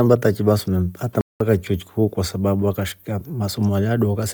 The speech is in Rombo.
Vana vatakiwe vasome hata mpaka hata chuo chikuu kwa sababu wakashika masomo alya ya dooka